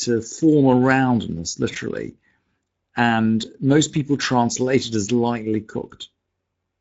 to form a roundness, literally. And most people translate it as lightly cooked.